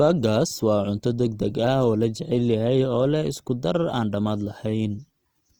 Cheeseburgers waa cunto degdeg ah oo la jecel yahay oo leh isku-dar aan dhammaad lahayn.